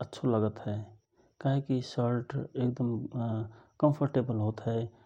अच्छो लागत हए, काहेकि शर्ट एक दम कम्फर्टेवल होत हए